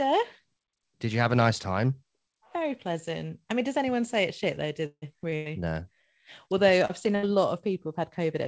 Did you have a nice time? Very pleasant. I mean, does anyone say it's shit though? Do they really? No. Although I've seen a lot of people have had COVID over